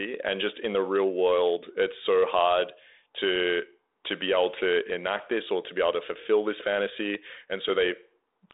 and just in the real world, it's so hard to to be able to enact this or to be able to fulfill this fantasy, and so they